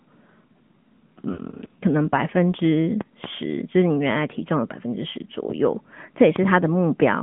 嗯，可能百分之十，就是你原来体重的百分之十左右，这也是他的目标。